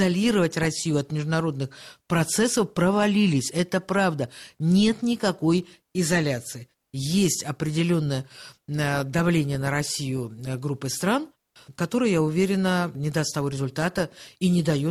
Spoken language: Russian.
изолировать Россию от международных процессов провалились. Это правда. Нет никакой изоляции есть определенное э, давление на Россию группы стран, который, я уверена, не даст того результата и не дает